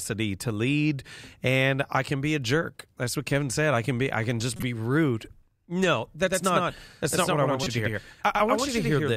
audacity to lead, and I can be a jerk. That's what Kevin said. I can be. I can just be rude. No, that's not. That's not what I want you to hear. I, I want you to hear